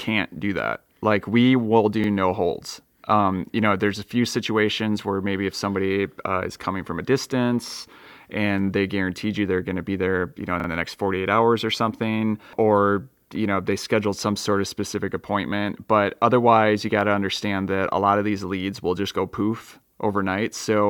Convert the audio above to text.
can't do that. Like, we will do no holds. Um, you know, there's a few situations where maybe if somebody uh, is coming from a distance, and they guaranteed you they're going to be there, you know, in the next 48 hours or something, or you know they scheduled some sort of specific appointment but otherwise you got to understand that a lot of these leads will just go poof overnight so